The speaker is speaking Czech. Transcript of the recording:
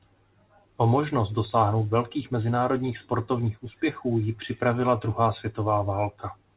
O možnost dosáhnout velkých mezinárodních sportovních úspěchů ji připravila druhá světová válka.